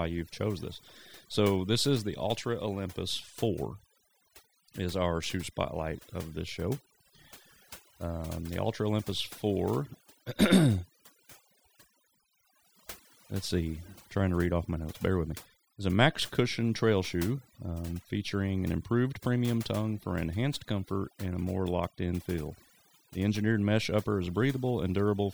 you've chose this. So this is the Altra Olympus Four, is our shoe spotlight of this show. Um, the Ultra Olympus 4. Let's see. I'm trying to read off my notes. Bear with me. Is a max cushion trail shoe um, featuring an improved premium tongue for enhanced comfort and a more locked in feel. The engineered mesh upper is breathable and durable